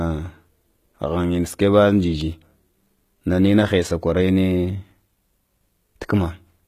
hngini, skeba njui nanina hesa kwari ni tgma,